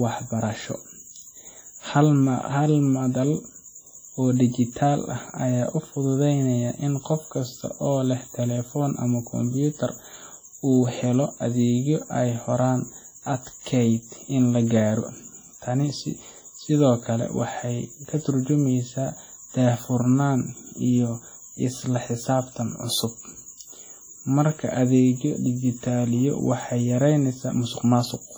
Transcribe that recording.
waxbarashada. Hal madal oo dijgita ah ayaa u fududaynaysa in qof kasta oo leh telefoon ama kombiyuutar uu helo adeegyo ay horay adkeyd in la gaaro. Tani sidoo kale waxay ka tarjumaysaa daahfurnaan iyo isla xisaabtan cusub. Marka adeegyo la dijgita liyo, waxay yareynayaan musuqmaasuq